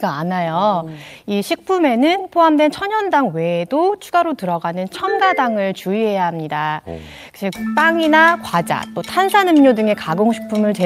않아요. 음. 이 식품에는 포함된 천연당 외에도 추가로 들어가는 첨가당을 주의해야 합니다. 음. 즉 빵이나 과자, 또 탄산음료 등의 가공식품을